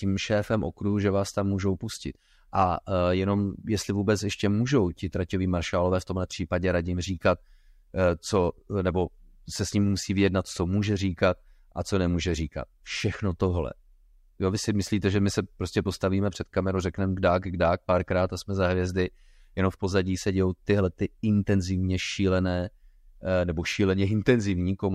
tím šéfem okruhu, že vás tam můžou pustit. A eh, jenom, jestli vůbec ještě můžou ti traťoví maršálové v tomhle případě radím říkat, co, nebo se s ním musí vyjednat, co může říkat a co nemůže říkat. Všechno tohle. Jo, vy si myslíte, že my se prostě postavíme před kameru, řekneme kdák, kdák párkrát a jsme za hvězdy, jenom v pozadí se dějou tyhle ty intenzivně šílené Eh, nebo šíleně intenzivní